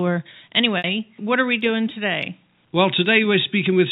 sore? Anyway, what are we doing today? Well, today we're speaking with